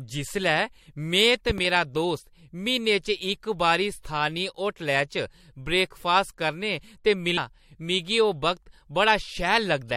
जिसलै में ते मेरा दोस्त म्हीने च इक बारी स्थानी होटलै च ब्रेकफास्ट करने ते मिलने आं, मिगी ओह् वक्त बड़ा शैल लगदा